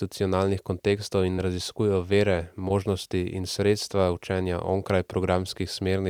neinstitucionalnih kontekstov in raziskujejo vire, možnosti in sredstva učenja onkraj programskih smernic